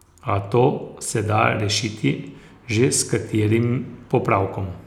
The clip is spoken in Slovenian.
A to se da rešiti že s katerim popravkom.